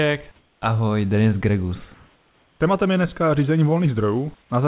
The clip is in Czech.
Ahoj, Denis Gregus. Tématem je dneska řízení volných zdrojů. Na